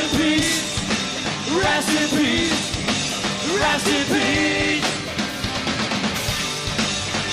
recipe.